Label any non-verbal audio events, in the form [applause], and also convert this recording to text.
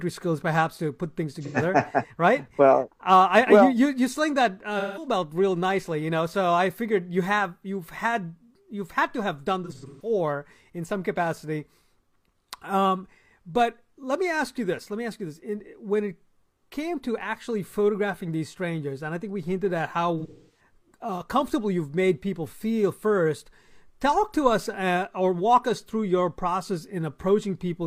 skills perhaps to put things together [laughs] right well, uh, I, well, you, you sling that uh, belt real nicely you know so i figured you have you've had you've had to have done this before in some capacity um, but let me ask you this let me ask you this in, when it came to actually photographing these strangers and i think we hinted at how uh, comfortable you've made people feel first. Talk to us uh, or walk us through your process in approaching people